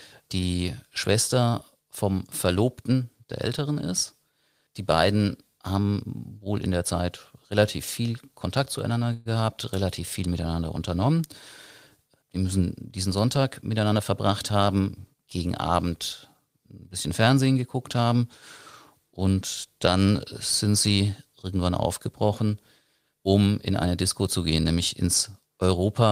die Schwester vom Verlobten der Älteren ist. Die beiden haben wohl in der Zeit relativ viel Kontakt zueinander gehabt, relativ viel miteinander unternommen. Die müssen diesen Sonntag miteinander verbracht haben, gegen Abend ein bisschen Fernsehen geguckt haben und dann sind sie irgendwann aufgebrochen, um in eine Disco zu gehen, nämlich ins Europa